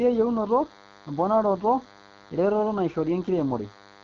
eyieunoto emponaroto eretoto naishori enkiremore.